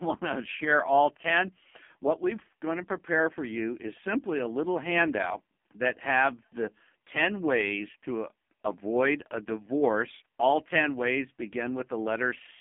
want to share all 10, what we're going to prepare for you is simply a little handout that have the 10 ways to avoid a divorce. All 10 ways begin with the letter